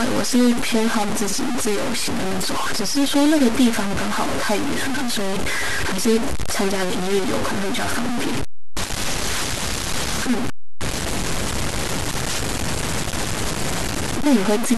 诶，我是偏好自己自由行的那种，只是说那个地方刚好太远了，所以还是参加个一日游可能会比较方便。嗯，那你会自